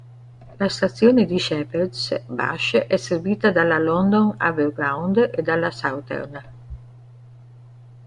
La Stazione di Shepherd's Bush è servita dalla London Overground e dalla Southern.